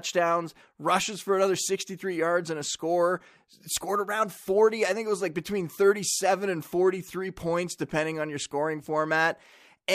touchdowns, rushes for another 63 yards and a score, scored around 40. I think it was like between 37 and 43 points, depending on your scoring format.